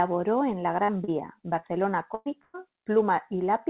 Colaboró en "La Gran Vía", "Barcelona Cómica", "Pluma y Lápiz"